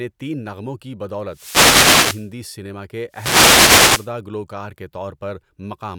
تین نغموں کی بدولت کمار کو ہندی سنیما کے اہم پسِ پردہ گلوکار کے طور پر مقام